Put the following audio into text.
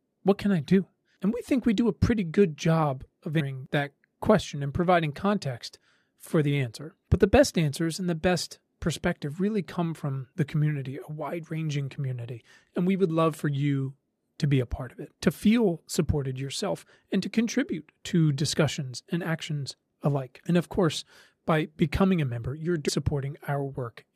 What can I do? And we think we do a pretty good job of answering that question and providing context for the answer. But the best answers and the best perspective really come from the community, a wide ranging community. And we would love for you to be a part of it, to feel supported yourself, and to contribute to discussions and actions alike. And of course, by becoming a member, you're supporting our work